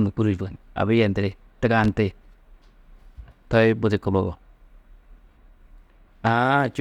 mûkuru abi yendiri, tigandi, toi budi kubogo. Aã